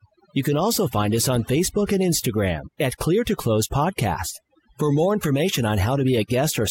You can also find us on Facebook and Instagram at Clear to Close Podcast. For more information on how to be a guest or